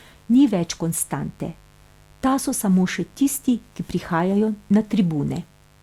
Ni več konstante, ta so samo še tisti, ki prihajajo na tribune.